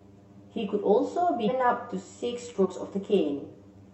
he could also be given up to six strokes of the cane